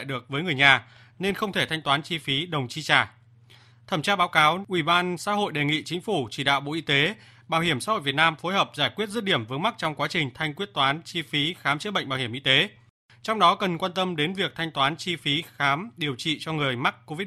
được với người nhà nên không thể thanh toán chi phí đồng chi trả. Thẩm tra báo cáo, Ủy ban xã hội đề nghị chính phủ chỉ đạo Bộ Y tế, Bảo hiểm xã hội Việt Nam phối hợp giải quyết dứt điểm vướng mắc trong quá trình thanh quyết toán chi phí khám chữa bệnh bảo hiểm y tế. Trong đó cần quan tâm đến việc thanh toán chi phí khám điều trị cho người mắc